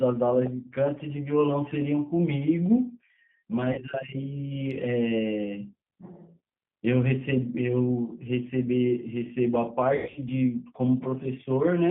as aulas de canto e de violão seriam comigo. Mas aí é, eu recebo, eu recebe, recebo a parte de como professor, né?